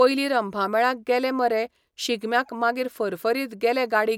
पयलीं रंभामेळाक गेले मरे शिगम्याक मागीर फरफरीत गेले गाडी